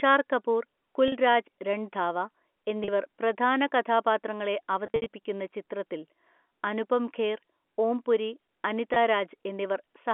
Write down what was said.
തുഷാർ കപൂർ, കുൽരാജ് രൺധാവ എന്നിവർ പ്രധാന കഥാപാത്രങ്ങളെ അവതരിപ്പിക്കുന്ന ചിത്രത്തിൽ അനുപം ഖേർ, ഓം പുരി, അനിത രാജ് എന്നിവർ